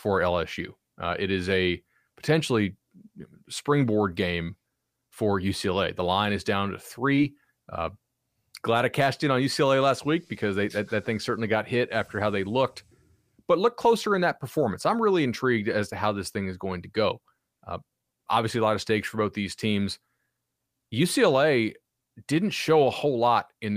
for LSU. Uh, it is a potentially springboard game for UCLA. The line is down to three. Uh, glad I cashed in on UCLA last week because they, that, that thing certainly got hit after how they looked. But look closer in that performance. I'm really intrigued as to how this thing is going to go. Uh, obviously, a lot of stakes for both these teams. UCLA didn't show a whole lot in